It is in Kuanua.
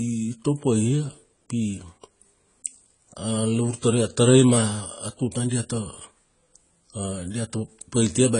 i topia pi a lavur tarai, tarai ma tutana diata, diata pait ia ba